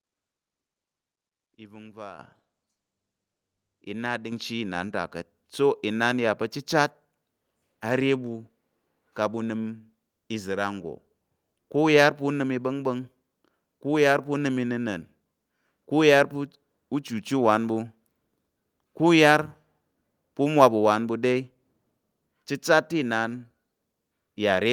ivəngva i na aɗəngchi inan ta ka̱t, so inan ya pa̱ chichat. a re ɓu kang ɓu nəm iza̱ nranggo, ko u yar pa̱ u nəm igɓá̱ngɓá̱ng, ko u yar pa̱ u nəm ina̱nan, ko u yar pa̱ u chuche uwan ɓu, ko u yar pa̱ u mwop uwan ɓu de, chichat te inan ya re